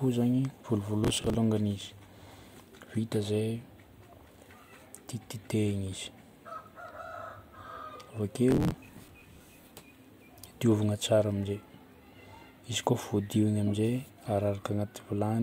zagny: volovolosiko alongany izy. Vita zay, titititehigna izy. Vakeo, diovina tsara amin'izay. Izy koa efa voadio igny, araraka agnaty vilagny